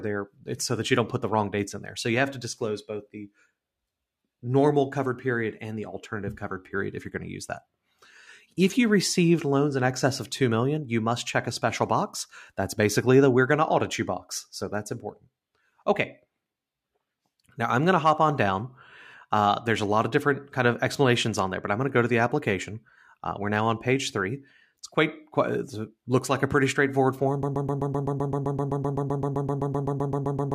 their it's so that you don't put the wrong dates in there. So you have to disclose both the normal covered period and the alternative covered period if you're going to use that. If you received loans in excess of 2 million, you must check a special box. That's basically the we're going to audit you box. So that's important. Okay. Now I'm going to hop on down. Uh, there's a lot of different kind of explanations on there, but I'm going to go to the application. Uh, we're now on page three. It's quite, quite it looks like a pretty straightforward form: ID,